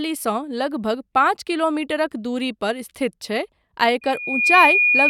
वैलीसँ लगभग पाँच किलोमीटरक दूरी पर स्थित छै आ एकर ऊँचाइ